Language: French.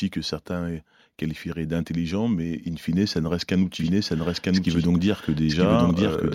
que certains qualifieraient d'intelligent, mais in fine, ça ne reste qu'un outil. Ce qui veut donc dire que déjà, euh,